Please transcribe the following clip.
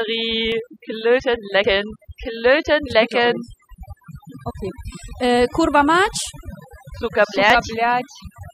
Marie, Klöten lecken, Klöten lecken. Okay. Äh, Kurva Matsch. Suka Blять.